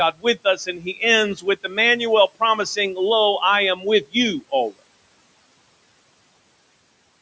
God with us, and he ends with Emmanuel promising, Lo, I am with you always.